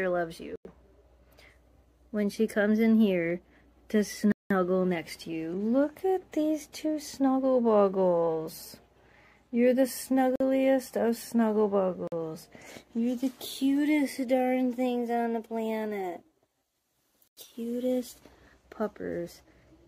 loves you? When she comes in here to snuggle next to you. Look at these two snuggle boggles. You're the snuggliest of snuggle boggles. You're the cutest darn things on the planet. Cutest puppers